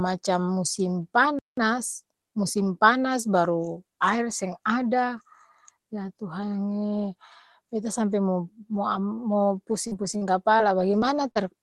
macam musim panas, musim panas baru aer seng ada, ya tuhang'eee beta sampe moo mo am' mo-pusing-pusing kapala bagemana tar